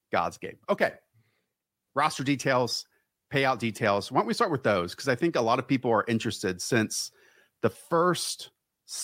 God's game. Okay. Roster details payout details. Why don't we start with those? Because I think a lot of people are interested since the first